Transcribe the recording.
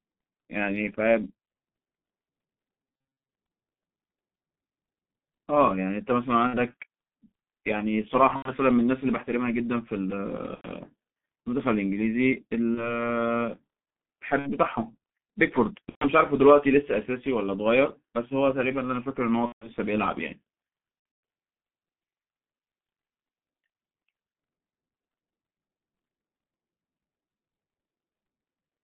يعني فاهم اه يعني انت مثلا عندك يعني صراحة مثلا من الناس اللي بحترمها جدا في ال- المنتخب الانجليزي ال- الحارس بتاعهم بيكفورد اللي مش عارفه دلوقتي لسه اساسي ولا اتغير بس هو تقريبا اللي انا فاكر ان هو لسه بيلعب يعني